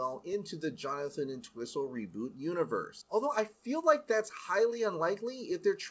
well into the Jonathan Entwistle reboot universe. Although I feel like that's highly unlikely. If they're trying